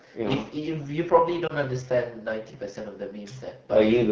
if if you probably don't understand ninety percent of the memes there but if